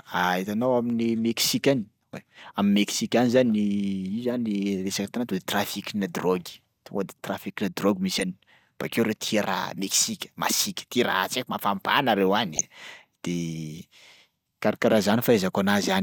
htanao amin'ny Meksika any, am' Meksika any zany io zany resaky hitanao to de trafikinà drogue, tonga de trafikinà drogue misy any. Bakeo reo tia raha Meksika masiaka tia raha tsy haiko mafampana reo any e, de karakaraha zany fahaizako anazy any